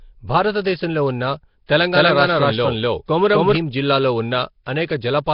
భారత్ దేశంలో ఉన్న తెలంగాణ రాష్ట్రంలో, కొమరం భీం జిల్లాలో ఉన్న అనేక